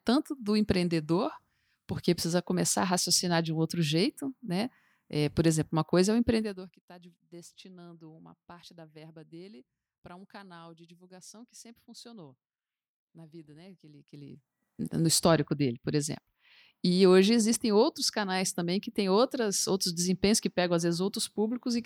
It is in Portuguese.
Tanto do empreendedor, porque precisa começar a raciocinar de um outro jeito, né? É, por exemplo, uma coisa é o empreendedor que está de, destinando uma parte da verba dele para um canal de divulgação que sempre funcionou na vida, né? Que ele, que ele, no histórico dele, por exemplo. E hoje existem outros canais também que têm outras, outros desempenhos que pegam, às vezes, outros públicos e